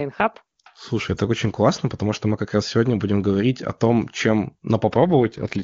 Brain Hub. Слушай, это очень классно, потому что мы как раз сегодня будем говорить о том, чем на попробовать